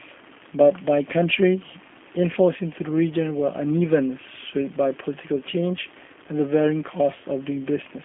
but by country inflows into the region were uneven swayed by political change and the varying costs of doing business